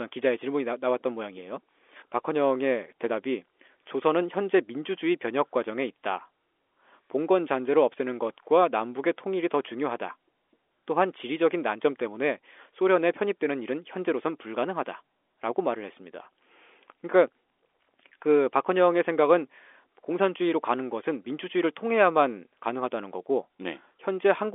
기자의 질문이 나, 왔던 모양이에요. 박헌영의 대답이 조선은 현재 민주주의 변혁 과정에 있다. 봉건 잔재를 없애는 것과 남북의 통일이 더 중요하다. 또한 지리적인 난점 때문에 소련에 편입되는 일은 현재로선 불가능하다. 라고 말을 했습니다. 그러니까 그 박헌영의 생각은 공산주의로 가는 것은 민주주의를 통해야만 가능하다는 거고 네. 현재